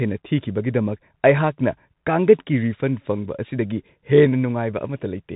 ꯍꯦꯟꯅ ꯊꯤꯈꯤꯕꯒꯤꯗꯃꯛ ꯑꯩꯍꯥꯛꯅ ꯀꯥꯡꯒꯠꯀꯤ ꯔꯤꯐꯟ ꯐꯪꯕ ꯑꯁꯤꯗꯒꯤ ꯍꯦꯟꯅ ꯅꯨꯡꯉꯥꯏꯕ ꯑꯃꯠꯇ ꯂꯩꯇꯦ